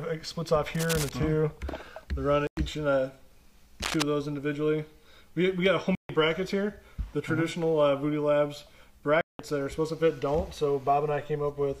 it splits off here into 2 mm-hmm. They run each in a, uh, two of those individually. We, we got homemade brackets here. The mm-hmm. traditional uh, Voodoo Labs brackets that are supposed to fit don't. So Bob and I came up with